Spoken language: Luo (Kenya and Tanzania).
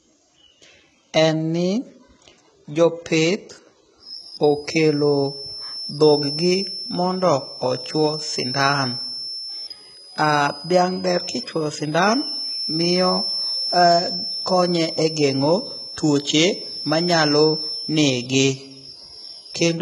en ni jopith okelo dhog gi mondo ochwo sindan. Dhiang' ber kichwoyo sindan miyo konye e geng'o tuoche manyalo nege. Kendo